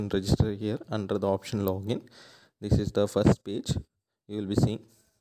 register here under the option login this is the first page you will be seeing